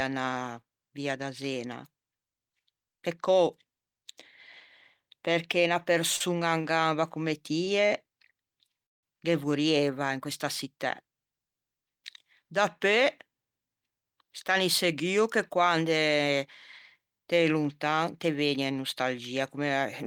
anâ via da Zena? Peccou perché unna persoña in gamba comme tie ghe vorrieiva in questa çittæ. Dapeu stanni seguo che quande t'ê lontan te vëgne nostalgia comme a